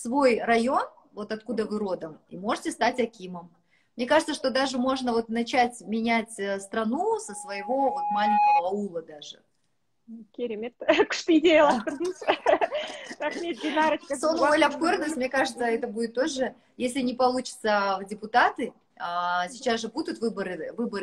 свой район вот откуда вы родом и можете стать акимом мне кажется, что даже можно вот начать менять э, страну со своего вот маленького аула даже керемет күшті идеялар тұрмыз рахмет динарочка соны ойлап көріңіз мне кажется это будет тоже если не получится в депутаты а, сейчас же будут выборы выборы